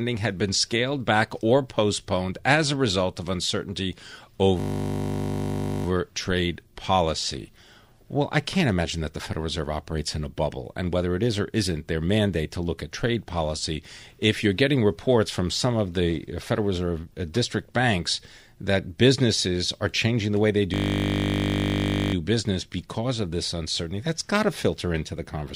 had been scaled back or postponed as a result of uncertainty over trade policy. Well, I can't imagine that the Federal Reserve operates in a bubble. And whether it is or isn't their mandate to look at trade policy, if you're getting reports from some of the Federal Reserve uh, district banks that businesses are changing the way they do business because of this uncertainty, that's got to filter into the